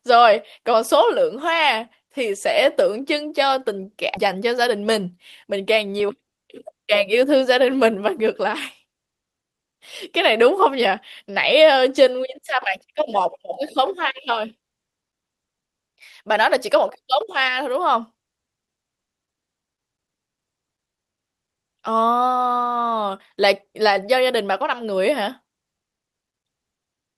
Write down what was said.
rồi còn số lượng hoa thì sẽ tượng trưng cho tình cảm dành cho gia đình mình mình càng nhiều càng yêu thương gia đình mình và ngược lại cái này đúng không nhỉ nãy ờ, trên nguyên sa mạc chỉ có một một cái khóm hoa thôi bà nói là chỉ có một cái khóm hoa thôi đúng không Ồ, là là do gia đình bà có 5 người ấy hả?